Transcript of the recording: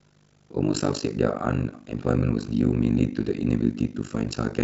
almost half said their unemployment was due mainly to the inability to find childcare